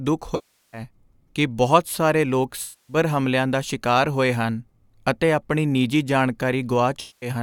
ਦੁੱਖ ਕਿ ਬਹੁਤ ਸਾਰੇ ਲੋਕ ਸਾਈਬਰ ਹਮਲਿਆਂ ਦਾ ਸ਼ਿਕਾਰ ਹੋਏ ਹਨ ਅਤੇ ਆਪਣੀ ਨਿੱਜੀ ਜਾਣਕਾਰੀ ਗੁਆ